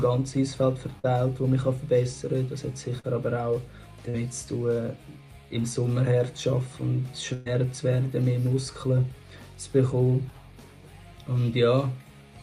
ganzen Eisfeld verteilt, das mich verbessern kann. Das hat sicher aber auch damit zu tun, im Sommer hart zu arbeiten und schwerer zu werden, mehr Muskeln zu bekommen. Und ja,